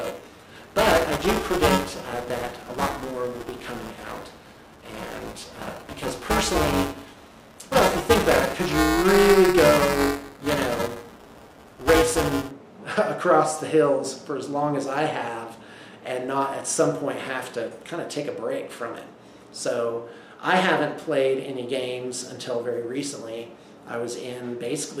flow. But I do predict uh, that a lot more will be coming out. And uh, because personally, well, if you think about it, could you really go, you know, racing across the hills for as long as I have and not at some point have to kind of take a break from it? So I haven't played any games until very recently. I was in basically